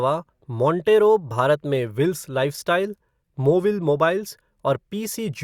Montero Bharat में Wills lifestyle, Movil mobiles और PC